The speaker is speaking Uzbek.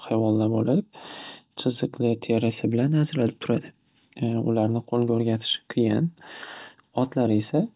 hayvonlar bo‘lib chiziqli terisi bilan ajralib turadi ularni qo‘lga o‘rgatish qiyin. Otlar esa